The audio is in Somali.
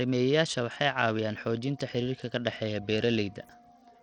Bacrimiyeyaasha waxay caawiyaan xoojinta xiriirka ka dhexeeya beeralayda.